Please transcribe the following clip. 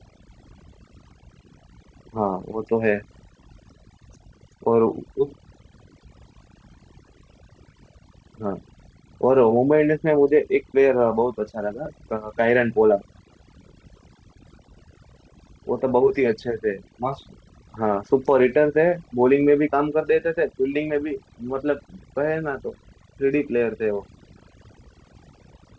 हाँ वो तो है और उ, हाँ और मुंबई इंडियंस में मुझे एक प्लेयर बहुत अच्छा लगा कायरन पोला वो तो बहुत ही अच्छे थे मस्त हाँ सुपर हिटर थे बॉलिंग में भी काम कर देते थे फील्डिंग में भी मतलब कहे ना तो थ्री प्लेयर थे वो